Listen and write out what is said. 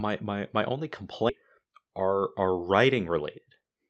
my my my only complaints are are writing related,